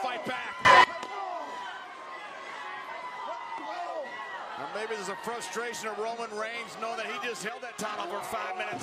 fight back. Or maybe there's a frustration of Roman Reigns knowing that he just held that title for 5 minutes